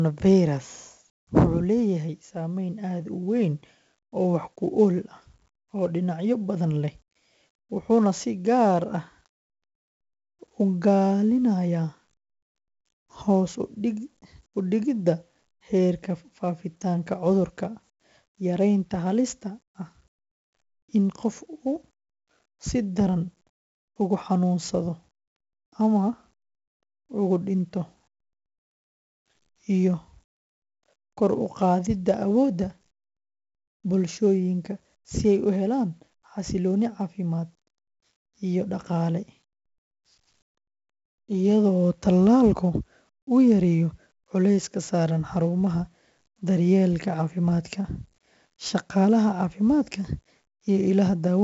coronavirus wuxuu leeyahay saameyn aad u weyn oo wax ku ool ah oo dhinacyo badan leh, wuxuuna si gaar ah ugaalinayaa hoos u dhigidda heerka faafitaanka cudurka, yareynta halista ah in qof uu si daran ugu xanuunsado ama ugu dhinto iyo kor u qaadidda awoodda bulshooyinka si ay u helaan xasillooni caafimaad iyo dhaqaale, iyadoo tallaalku uu yareeyo culayska saaran xarumaha daryeelka caafimaadka, shaqaalaha caafimaadka, iyo ilaha